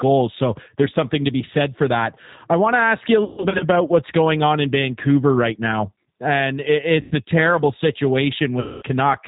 goals. So there's something to be said for that. I want to ask you a little bit about what's going on in Vancouver right now. And it's a terrible situation with Canucks